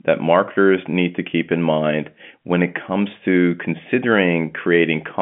that marketers need to keep in mind when it comes to considering creating